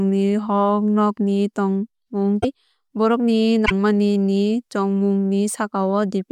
hok nokni tongmung tei borokni nangmani ni chongmung ni sakao depend